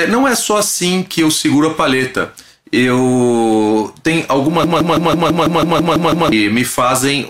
não é só assim que eu seguro a palheta. Eu tem algumas me fazem